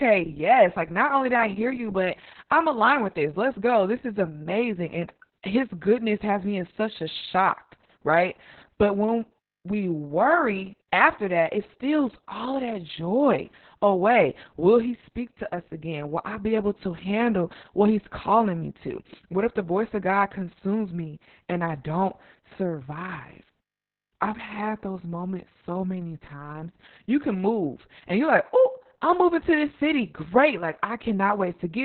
okay, yes. Like not only did I hear you, but I'm aligned with this. Let's go. This is amazing. And his goodness has me in such a shock, right? But when we worry after that, it steals all of that joy away. Will he speak to us again? Will I be able to handle what he's calling me to? What if the voice of God consumes me and I don't survive? I've had those moments so many times. You can move and you're like, oh, I'm moving to this city. Great. Like, I cannot wait to get